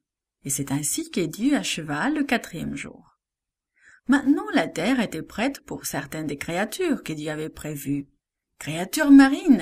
Et c'est ainsi qu'est Dieu acheva le quatrième jour. Maintenant la terre était prête pour certaines des créatures que Dieu avait prévues. Créatures marines,